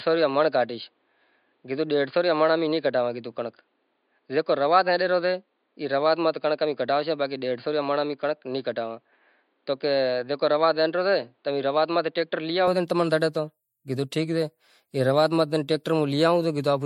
جکو تھیوں ائیں مطلب زکو زکو سامان زکو لیورانڑو او لئی وڑے واپسی